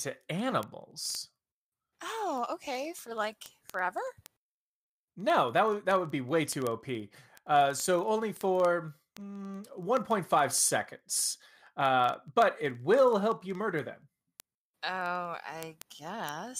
animals? Oh, okay. For like forever? No, that would that would be way too OP. Uh, so only for mm, 1.5 seconds. Uh, but it will help you murder them. Oh, I guess.